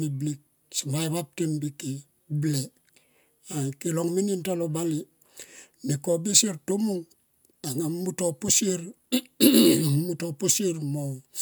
me blik sama i vapte mbike ble ah ike long menien talo bale nekobie sier tomung anga mu to posier mu to posier mo